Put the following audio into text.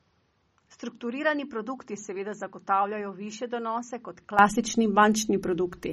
Strukturirani produkti seveda zagotavljajo višje donose kot klasični bančni produkti.